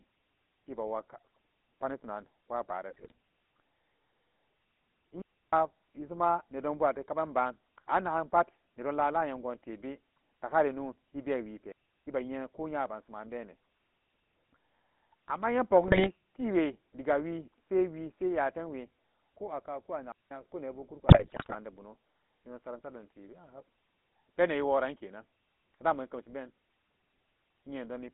ebewaka pani tuna waa baara pe inye ebaari wiisoma nedonbu ate kaman baan annanganpat nedon laalan yemgontebe taga ri nuun ibe wiipe inbe yenan ko nyaban saaman bene amma inye inpok wi tiiwe diga wii sai wii sai yatemwe ko akaku anaknya ko nebu ekurka e keksan de bono nedon saran sadon teebe ahap penden wii wooran kenan dama inkemshi been inye needoni